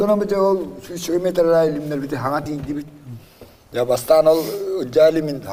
кына бит ол сүгеметрара илимнер бит хаңат инди бит. Я бастан ол жали мин